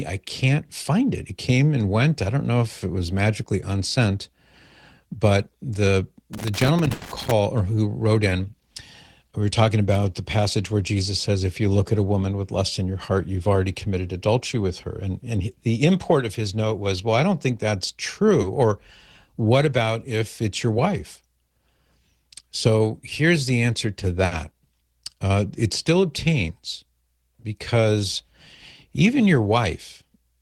I can't find it. It came and went. I don't know if it was magically unsent, but the the gentleman who called or who wrote in, we were talking about the passage where Jesus says, "If you look at a woman with lust in your heart, you've already committed adultery with her." And and the import of his note was, "Well, I don't think that's true." Or, "What about if it's your wife?" So here's the answer to that uh, it still obtains because even your wife